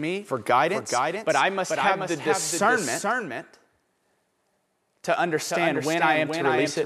me for guidance. But I must have the discernment to understand when I am to